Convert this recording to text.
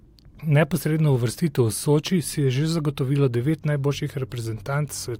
Neposredno uvrstitev v Soči si je že zagotovilo devet najboljših reprezentanc s